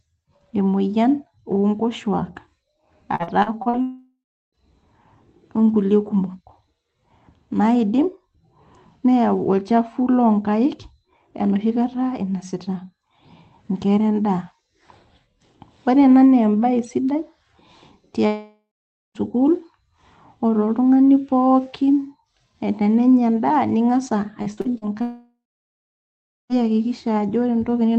imuoyaritin enkoshoke